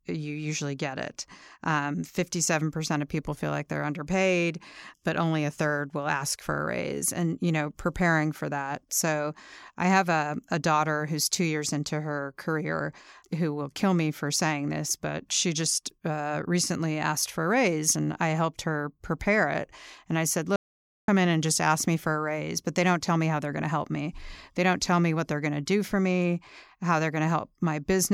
you usually get it. Um, fifty-seven um, percent of people feel like they're underpaid, but only a third will ask for a raise. And you know, preparing for that. So, I have a, a daughter who's two years into her career who will kill me for saying this, but she just uh, recently asked for a raise, and I helped her prepare it. And I said, "Look, come in and just ask me for a raise." ways, but they don't tell me how they're going to help me. They don't tell me what they're going to do for me, how they're going to help my